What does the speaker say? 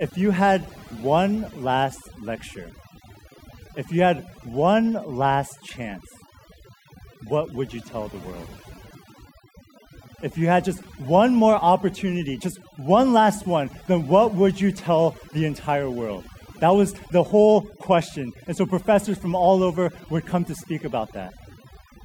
if you had one last lecture, if you had one last chance what would you tell the world? If you had just one more opportunity, just one last one, then what would you tell the entire world? That was the whole question. And so professors from all over would come to speak about that.